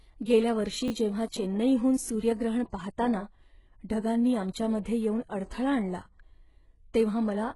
गेल्या वर्षी जेव्हा चेन्नईहून सूर्यग्रहण पाहताना ढगांनी आमच्यामध्ये येऊन अडथळा आणला तेव्हा मला